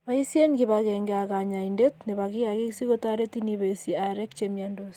Boisien kibagenge ak kanyaindet nebo kiagik si kotoretin ibesie areek che miandos.